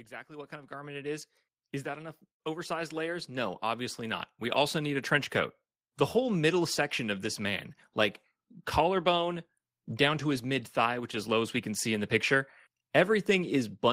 exactly what kind of garment it is. Is that enough oversized layers? No, obviously not. We also need a trench coat. The whole middle section of this man, like collarbone down to his mid thigh, which is low as we can see in the picture, everything is bunched